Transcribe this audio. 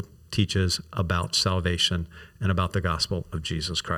teaches about salvation and about the gospel of Jesus